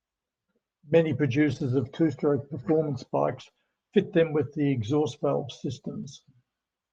Many producers of two-stroke performance bikes fit them with the exhaust valve systems.